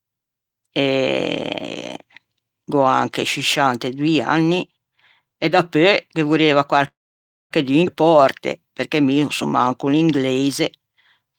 gh'ò anche sciusciantedoî anni e dapeu ghe vorrieiva quarchedun pòrte